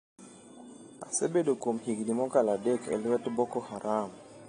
‘Asebedo kuom higni mokalo adek e lwet Boko Haram.